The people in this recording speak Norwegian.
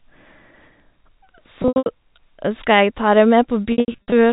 Så skal jeg ta dem med på biltur.